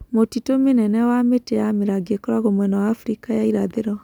Mũtito mĩnene wa mĩtĩ ya mĩrangi ĩkoragwo mwena wa Afrika ya irathĩro.